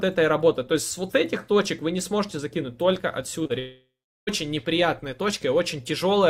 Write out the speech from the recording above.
это и работает. То есть с вот этих точек вы не сможете закинуть только отсюда, Очень неприятная точка, очень тяжелая